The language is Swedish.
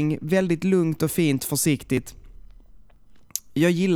väldigt lugnt och fint, försiktigt. Jag gillar